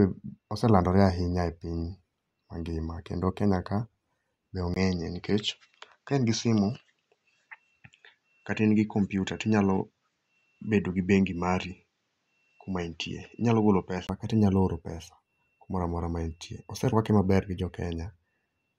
ose landore ahinya e piny mangima kendo Kenya ka ong'enyie nikech ka in gi simu kata in gi kompiuta to inyalo bedo gi bengi mari kuma intie. Inyalo golo pesa, kata inyalo oro pesa kumoro amora ma intie. Oseruake maber gijo Kenya